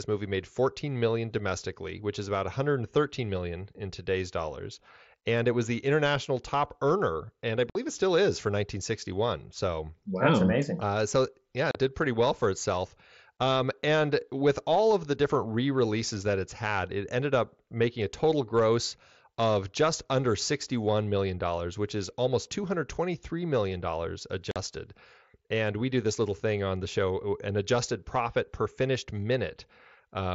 movie made 14 million domestically, which is about 113 million in today's dollars. And it was the international top earner, and I believe it still is for 1961. So wow. that's oh. amazing. Uh, so yeah, it did pretty well for itself. Um, and with all of the different re-releases that it's had, it ended up making a total gross of just under $61 million, which is almost $223 million adjusted. And we do this little thing on the show uh, an adjusted profit per finished minute, um,